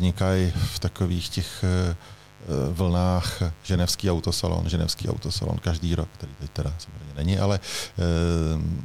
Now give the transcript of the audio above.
vznikají v takových těch eh, vlnách ženevský autosalon, ženevský autosalon každý rok, který teď teda samozřejmě není, ale